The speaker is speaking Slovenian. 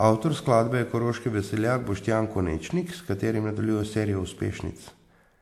Avtor skladbe je koroški veseljak Boštjan Konečnik, s katerim nadaljujejo serijo uspešnic.